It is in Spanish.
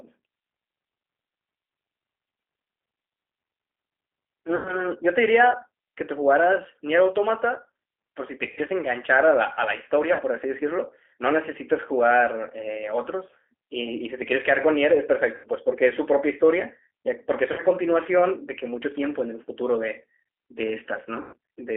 pues. Mm, yo te diría que te jugaras Nier Automata, por si te quieres enganchar a la, a la historia, por así decirlo. No necesitas jugar eh, otros. Y, y si te quieres quedar con Nier, es perfecto, pues porque es su propia historia, ya- porque es continuación de que mucho tiempo en el futuro de, de estas, ¿no? De